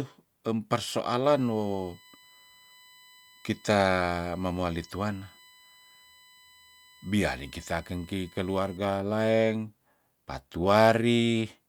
emper soalan woh kita memuali tuanna biali kita kengkei keluarga laeng patuari